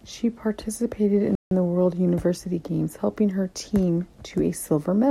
She participated in the World University Games, helping her team to a silver